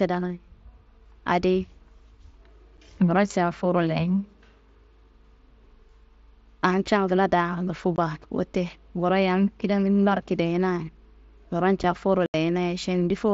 cedena adiyi nguronca fuwuro leyi ni, anca ngla daa ngufu baa. Wote nguro yam kida ngillaro kideyena nguronca fuwuro leyena ye, šendi fuwuro